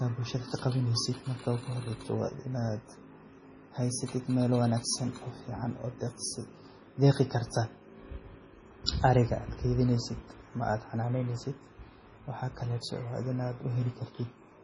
bulshada kaqawaneysid marka hore wa inad heysid meel deqi karta ariga ad keydineysid ama ad xananeysid waxa kaleto wa inad uheli kartid